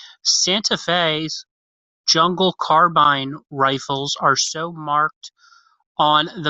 Santa Fe "Jungle Carbine" rifles are so marked on the